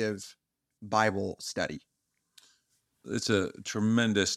Bible study? it's a tremendous